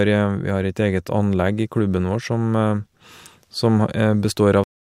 Vi har et eget anlegg i klubben vår som som e består av to